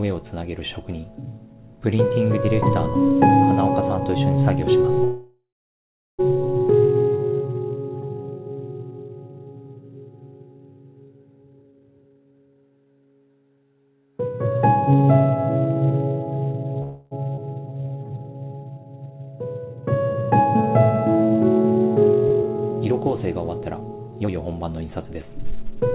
上をつなげる職人プリンティングディレクターの花岡さんと一緒に作業します色構成が終わったらいよいよ本番の印刷です